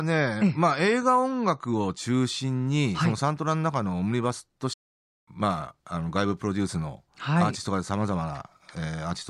ね、まあ、映画音楽を中心に、そのサントラの中のオムニバスとしまあ、あの外部プロデュースのアーティストがさまざまな、えー、アーティス